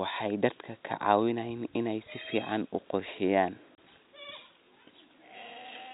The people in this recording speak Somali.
waxay dadka ka caawiyaan inay si fiican u qorsheeyaan.